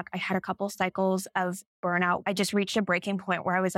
I had a couple cycles of burnout. I just reached a breaking point where I was